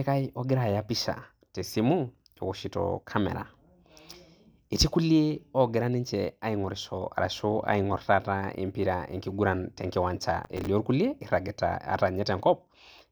olikae, ongira aya pisha tesimu eoshito camera, eti kulie ogira ninche aing'orisho, arashu aing'or tata empira enkiguran tenkiwanja, elio kulie iragita ata ninye tenkop